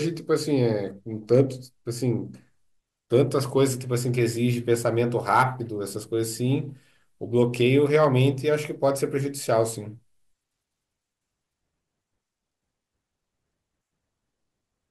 tipo assim, é, com tanto, tipo assim, tantas coisas, tipo assim, que exige pensamento rápido, essas coisas assim, o bloqueio realmente acho que pode ser prejudicial, sim.